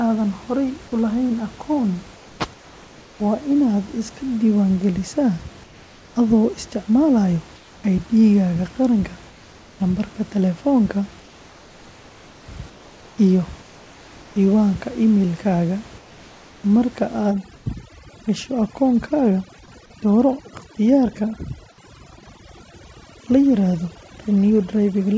aadan horey u lahayn akoon, waa inaad iska diiwaangelisaa adoo isticmaalaya ID-gaaga qaranka, lambarka taleefanka, iyo ciwaanka email-kaaga. Marka aad gasho akoonkaaga, dooro ikhtiyaarka la yiraahdo "Renew Driving Licence,"